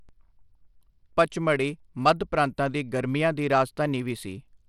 ਪਚਮੜੀ ਮੱਧ ਪ੍ਰਾਂਤਾਂ ਦੀ ਗਰਮੀਆਂ ਦੀ ਰਾਜਧਾਨੀ ਵੀ ਸੀ।